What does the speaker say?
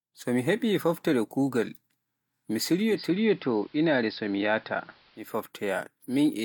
so mi heɓi fofftere kuugal, mi sirryo to inaare so mi yahhata mi foftoya e